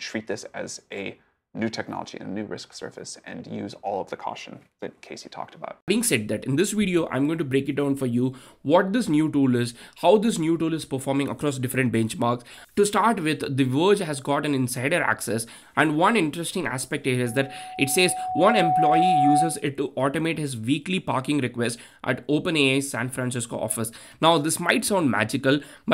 treat this as a new technology and a new risk surface and use all of the caution that Casey talked about. Being said that, in this video, I'm going to break it down for you what this new tool is, how this new tool is performing across different benchmarks. To start with, The Verge has got an insider access and one interesting aspect here is that it says one employee uses it to automate his weekly parking request at OpenAI's San Francisco office. Now, this might sound magical,